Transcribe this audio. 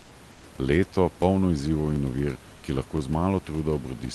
Leto, polno izzivov in ovir, ki lahko z malo truda obrodi